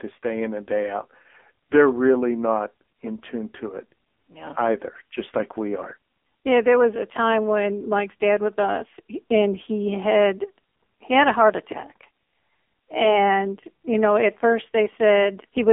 this day in and day out, they're really not in tune to it yeah. either, just like we are. Yeah, there was a time when Mike's dad with us, and he had he had a heart attack, and, you know, at first they said he was